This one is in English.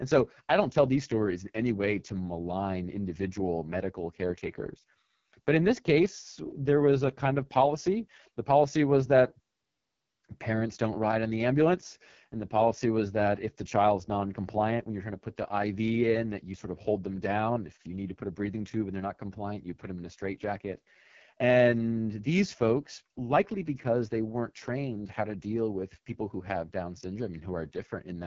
and so i don't tell these stories in any way to malign individual medical caretakers but in this case there was a kind of policy the policy was that parents don't ride in the ambulance and the policy was that if the child's non-compliant when you're trying to put the iv in that you sort of hold them down if you need to put a breathing tube and they're not compliant you put them in a straitjacket and these folks likely because they weren't trained how to deal with people who have down syndrome and who are different in